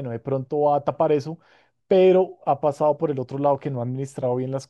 de pronto va a tapar eso, pero ha pasado por el otro lado que no ha administrado bien las